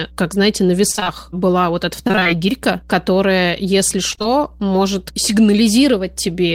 как знаете, на весах была вот эта вторая гирька, которая, если что, может сигнализировать тебе